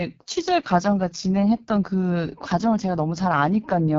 취재 과정과 진행했던 그 과정을 제가 너무 잘 아니까요.